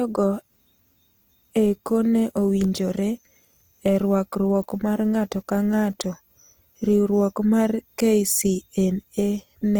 go eko ne owinjore e rwakruok mar ng'ato ka ng'ato,"Riuruok mar KCNA ne